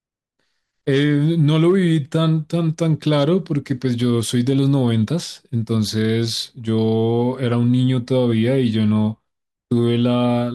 Eh, no lo viví tan, tan, tan claro porque pues yo soy de los noventas, entonces yo era un niño todavía y yo no tuve la,